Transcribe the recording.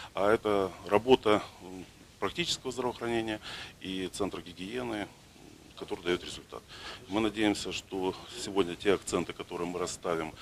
а это работа практического здравоохранения и центра гигиены, который дает результат. Мы надеемся, что сегодня те акценты, которые мы расставим